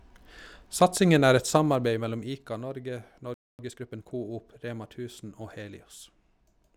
Satsingen er et samarbeid mellom ICA-Norge, NorgesGruppen, Coop, Rema 1000 og Helios.